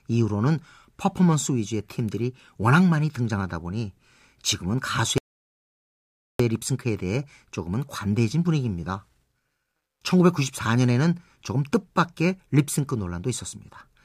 이후로는 퍼포먼스 위주의 팀들이 워낙 많이 등장하다 보니 지금은 가수의 립싱크에 대해 조금은 관대해진 분위기입니다. 1994년에는 조금 뜻밖의 립싱크 논란도 있었습니다.